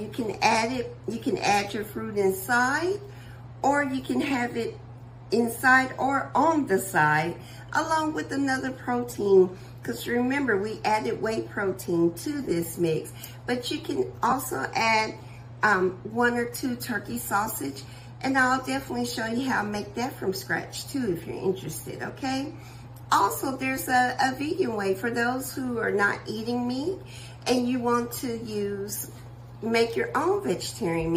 you can add it, you can add your fruit inside or you can have it inside or on the side along with another protein because remember we added whey protein to this mix but you can also add um, one or two turkey sausage and I'll definitely show you how to make that from scratch too if you're interested, okay? Also, there's a, a vegan way for those who are not eating meat and you want to use, make your own vegetarian